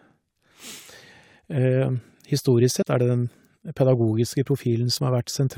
Historisk sett er det den pedagogiske profilen som har vært sentral.